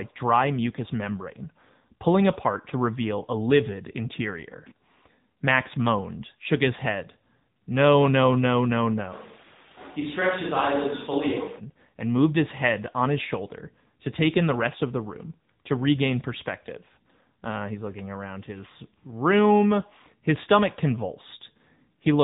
like dry mucous membrane, pulling apart to reveal a livid interior. Max moaned, shook his head. No, no, no, no, no. He stretched his eyelids fully open and moved his head on his shoulder to take in the rest of the room to regain perspective. Uh, he's looking around his room. His stomach convulsed. He